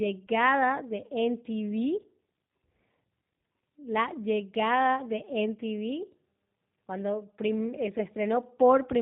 llegada de NTV. la llegada de NTV. Cuando eh, se estrenó por